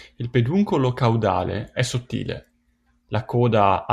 Il peduncolo caudale è sottile, la coda a